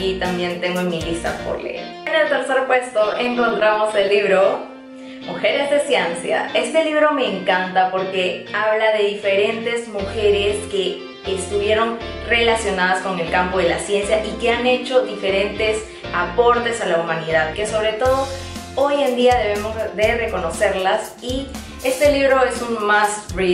también tengo en mi lista por leer. En el tercer puesto encontramos el libro Mujeres de Ciencia. Este libro me encanta porque habla de diferentes mujeres que que estuvieron relacionadas con el campo de la ciencia y que han hecho diferentes aportes a la humanidad, que sobre todo hoy en día debemos de reconocerlas y este libro es un must read,